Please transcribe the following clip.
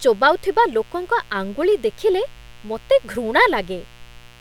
ଚୋବାଉଥିବା ଲୋକଙ୍କ ଆଙ୍ଗୁଳି ଦେଖିଲେ ମୋତେ ଘୃଣା ଲାଗେ।